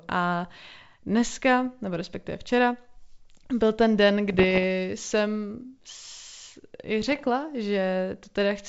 A dneska, nebo respektive včera, byl ten den, kdy jsem i řekla, že to teda chci